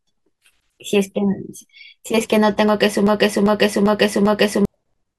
si es que, si es que no tengo que sumergirme